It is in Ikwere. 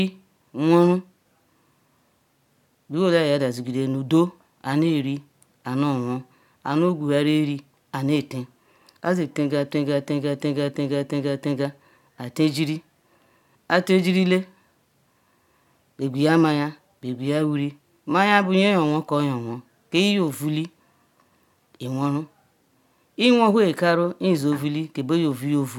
ri, worun dewholeyi yadazigidevnu udo aneri aneowa aneguwurueri aneten ayatega tenga tenga tenga tenga tenga atenjiri atejirile, beaweya maya begweya wuri, maya bu nyeyoworyowo kpo iyovule Iworu, Iwowhe garu kpo iye-ovuli kebeyovuovu